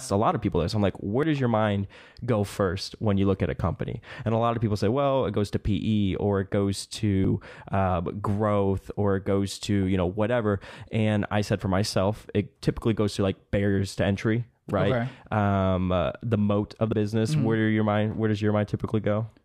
a lot of people this. I'm like, where does your mind go first when you look at a company? And a lot of people say, well, it goes to PE or it goes to um, growth or it goes to, you know, whatever. And I said for myself, it typically goes to like barriers to entry, right? Okay. Um, uh, the moat of the business. Mm-hmm. Where do your mind, where does your mind typically go?